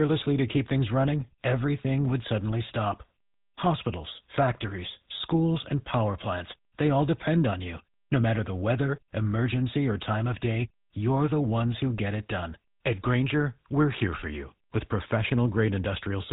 tirelessly to keep things running, everything would suddenly stop. Hospitals, factories, schools, and power plants, they all depend on you. No matter the weather, emergency, or time of day, you're the ones who get it done. At Grainger, we're here for you with professional grade industrial